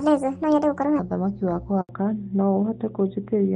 aleza no nyende gũkorwo na thamaki wa kuhaka no uhote kunjĩĩtiria